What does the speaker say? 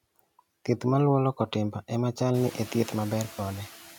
Thieth maluo loko timbe ema chal ni e thieth maber kode